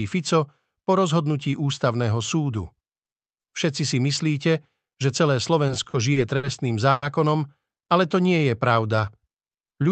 Fico po rozhodnutí ústavného súdu. Všetci si myslíte, že celé Slovensko žije trestným zákonom, ale to nie je pravda.